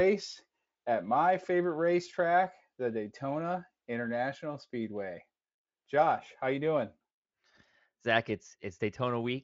race at my favorite racetrack the Daytona International Speedway. Josh, how you doing? Zach, it's it's Daytona week,